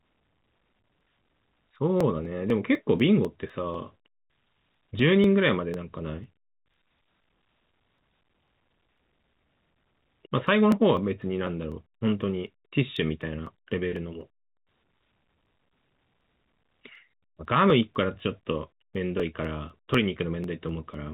そうだね。でも結構ビンゴってさ、10人ぐらいまでなんかないまあ、最後の方は別になんだろう。本当にティッシュみたいなレベルのも。ガム1個からちょっとめんどいから、取りに行くのめんどいと思うから、